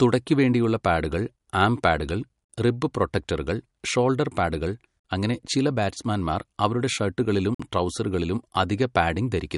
തുടയ്ക്ക് വേണ്ടിയുള്ള പാഡുകൾ, ആം പാഡുകൾ, റിബ് പ്രൊട്ടക്ടറുകൾ, ഷോൾഡർ പാഡുകൾ അങ്ങനെ ചില ബാറ്റ്സ്മാൻമാർ അവരുടെ ഷർട്ടുകളിലും ട്രൗസറുകളിലും അധിക പാഡിംഗ് ധരിക്കുന്നു.